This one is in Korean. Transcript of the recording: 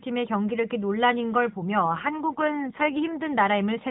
경기력이 논란인 걸 보며 한국은 살기 힘든 나라임을 새삼